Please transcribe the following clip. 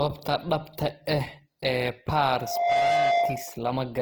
Sababta dhabta ah ee dhabta ah ee pars planitis lama